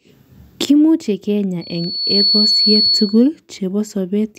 Kimuche kenya en ekosiek tugul chebo sobet